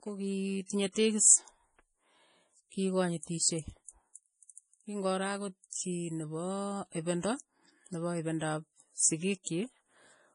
ko ki tinye tegis, ki konyitishei, ki ngoro akot chii nepo ipinda, nepo ipindaap sikiik chii,